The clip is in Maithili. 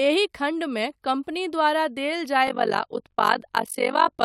एहि खण्डमे कम्पनी द्वारा देल जायवला उत्पाद आ सेवा